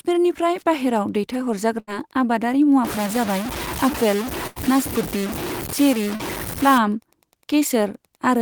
काशमीरनिफ्राय बाहेराव देथायहरजाग्रा आबादारि मुवाफोरा जाबाय आपेल, नासपति, चेरी, प्लाम, केसर आरो